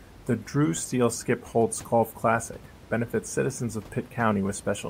The "Drew Steele-Skip Holtz Golf Classic" benefits citizens of Pitt County with special